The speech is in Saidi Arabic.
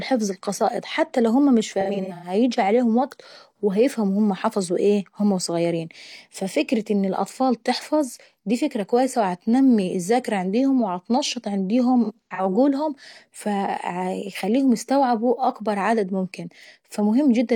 لحفظ القصائد وهييجي عليهم وقت وهيفهموا ايه هما وصغيرة. ففكرة ان الاطفال تحفظ دي فكرة كويسة وبتنمي عنديهم الذاكرة وبتنشط عنديهم عقولهم فبيخليهم يستعبوا اكبر عدد ممكن. فمهم جدا